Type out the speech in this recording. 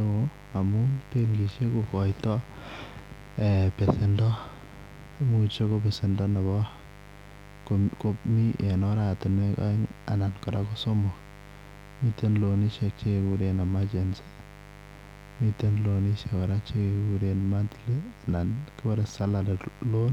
wooh amuun benkishek ko koitoo besendo imuche ko besendo komii en oratinweek aeng anan kora ko somok miten loanishek chekekureen [emergency] miten loanishek chekebare [monthly] anan kibaren [salary loan